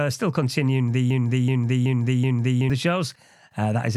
still continuing the the shows. Uh, that is